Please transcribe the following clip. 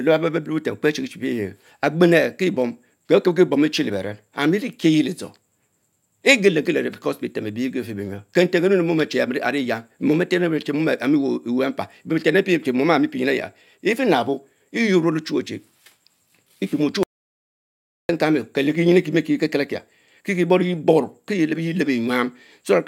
lem abo bebah le butem Kie bee chiki chi pie yeh ehh, Kebe Keppki bom bechnie lebaren evie kievich ledjor, ebeliki because betem ebeye begefe benyam Kenten Kenini momch chie aree yam, nten apie momeh ami wnu, nten apu Chie ewun empan, inten apie clue mom aka ane mie mie pre eys, efinabo yea yea nuole chinese chic, etnomu- Ochuwe konku Okieto kienyin ekie kebel cys, trie bormayeh borsho kie flebeye enya So that